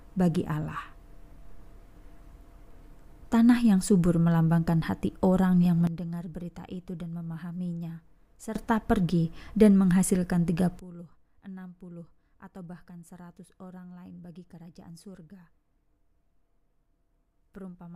bagi Allah. Tanah yang subur melambangkan hati orang yang mendengar berita itu dan memahaminya, serta pergi dan menghasilkan 30, 60, atau bahkan 100 orang lain bagi kerajaan surga. Perumpamaan